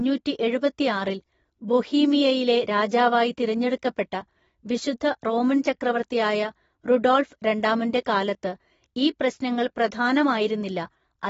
എഴുപത്തിയാറില്‍ ബൊഹീമിയയിലെ രാജാവായി തിരഞ്ഞെടുക്കപ്പെട്ട വിശുദ്ധ റോമൻ ചക്രവർത്തിയായ റുഡോൾഫ് രണ്ടാമന്‍റെ കാലത്ത് ഈ പ്രശ്നങ്ങൾ പ്രധാനമായിരുന്നില്ല,